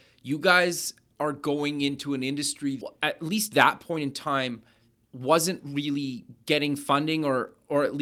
you guys are going into an industry at least that point in time, wasn't really getting funding or or at